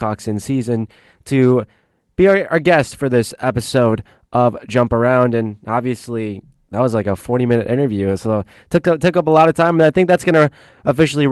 in season to be our, our guest for this episode of Jump Around. And obviously, that was like a 40 minute interview. So took up, took up a lot of time. And I think that's going to officially